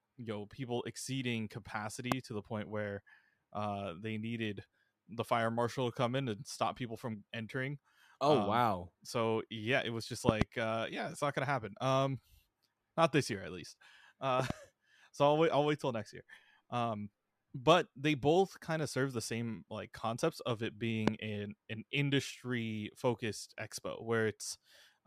you know people exceeding capacity to the point where uh, they needed the fire marshal to come in and stop people from entering. Oh um, wow! So yeah, it was just like uh, yeah, it's not gonna happen. Um, not this year, at least. Uh, so I'll wait. I'll wait till next year. Um, but they both kind of serve the same like concepts of it being an an industry focused expo where it's